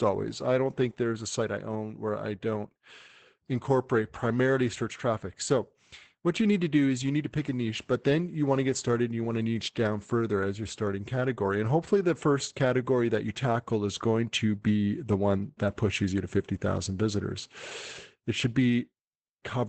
always. I don't think there's a site I own where I don't incorporate primarily search traffic. So what you need to do is you need to pick a niche, but then you want to get started and you want to niche down further as your starting category. And hopefully, the first category that you tackle is going to be the one that pushes you to 50,000 visitors. It should be